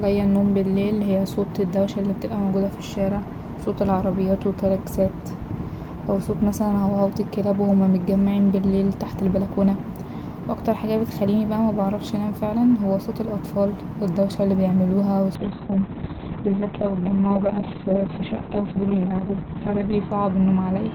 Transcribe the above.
عليا النوم بالليل هي صوت الدوشة اللي بتبقى موجودة في الشارع صوت العربيات وكلاكسات او صوت مثلا هوهوت الكلاب وهما متجمعين بالليل تحت البلكونة وأكتر حاجة بتخليني بقي مبعرفش أنام فعلا هو صوت الأطفال والدوشة اللي بيعملوها وصريخهم بالذات لو اتجمعوا بقى ف- في شقة وفضلوا يلعبوا فا ده بيصعب النوم عليا.